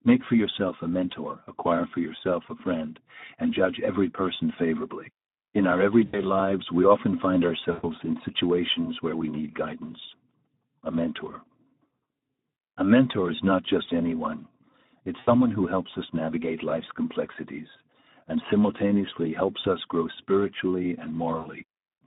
Make for yourself a mentor, acquire for yourself a friend, and judge every person favorably. In our everyday lives, we often find ourselves in situations where we need guidance. A mentor. A mentor is not just anyone. It's someone who helps us navigate life's complexities and simultaneously helps us grow spiritually and morally.